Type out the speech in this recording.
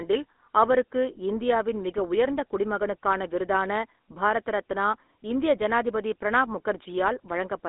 ஆண்டில், அவருக்கு இந்தியாவின் மிக உயர்ந்த குடிமகனுக்கான விருதான பாரத ரத்னா, இந்திய ஜனாதிபதி பிரணாப் முகர்ஜியால் வழங்கப்பட்டது.